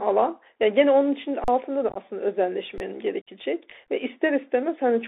alan yani gene onun için altında da aslında özelleşmen gerekecek ve ister istemez hani